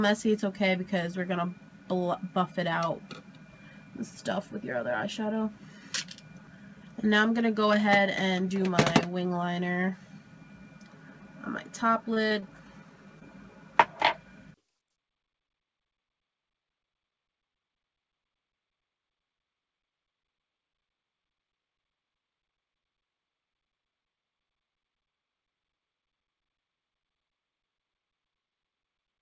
messy, it's okay because we're going to buff it out the stuff with your other eyeshadow. And now I'm going to go ahead and do my wing liner on my top lid.